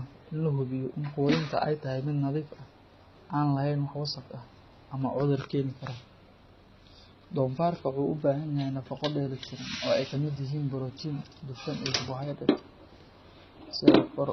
ah in la hubiyo in quudinta ay tahay mid nadiif ah, aan lahayn wax wasakh ah ama cudur keeni kara. Dofarka wuxuu u baahan yahay nafaqo dheelitiran oo ay ka mid yihiin borotiin, dufan, iyo carbohydrates si